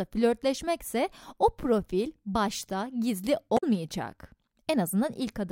flörtleşmekse o profil başta gizli olmayacak. En azından ilk adım